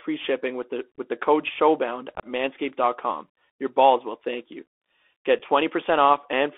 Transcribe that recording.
free shipping with the with the code showbound at manscaped.com. Your balls will thank you. Get 20% off and